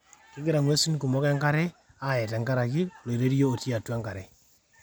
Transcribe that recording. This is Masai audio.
kegira ng'uesin kumok enkare ae tenkareki oloirerio otii atua enkare